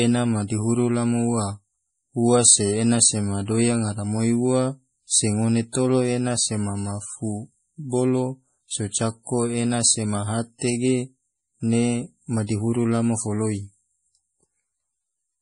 ena ma dihuru lamo ua, ua se ena sema doya ngaramoi ua se ngone tolo ena sema mafu bolo so cako ena sema ate ge ne madihuru amo foloi.